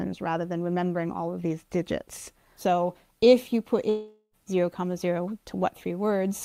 rather than remembering all of these digits. So if you put 0, comma 0 to what three words,